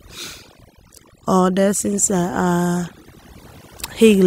Og det syns jeg er hyggelig.